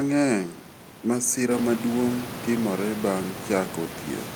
mang'eny, masira maduong ' timore bang ' chako thieth.